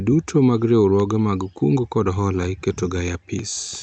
duto mag riwruoge mag kungo kod hola iketoga e apis